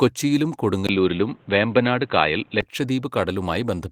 കൊച്ചിയിലും കൊടുങ്ങല്ലൂരിലും വേമ്പനാട് കായൽ ലക്ഷദ്വീപ് കടലുമായി